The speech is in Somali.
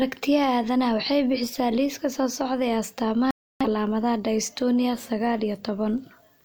Aaragtiyaha Aadanaha waxay bixisaa liiska soo socda ee astamaha calaamadaha Dystonia sagal iyo toban.